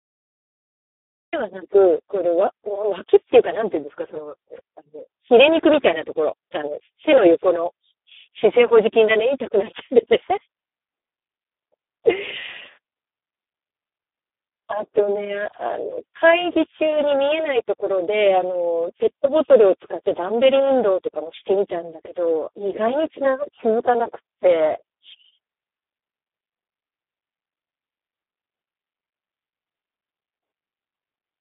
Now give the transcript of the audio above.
ではなく、このわ、脇っていうか、なんていうんですか、その、あの、ヒレ肉みたいなところ、あの、背の横の姿勢保持筋がね、痛くなっちゃってね あとね、あの、会議中に見えないところで、あの、ペットボトルを使ってダンベル運動とかもしてみたんだけど、意外につなが、続かなくって、